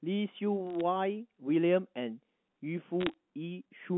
Lee Siew Wai William and Yu Foo Yee Shoon